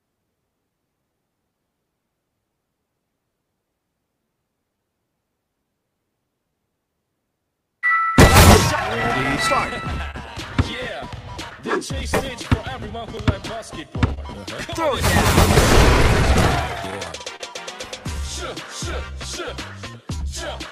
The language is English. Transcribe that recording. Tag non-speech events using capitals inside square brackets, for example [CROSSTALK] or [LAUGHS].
Ready, start. [LAUGHS] yeah. The chase stage for everyone who like basketball. Uh -huh. Throw it